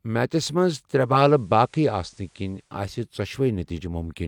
Matches منٛز ترٛےٚ بالہٕ باقٕیہ آسنہٕ كِنۍ ٲسہِ ژو٘شوٕے نٔتیٖجہٕ مُمکِن۔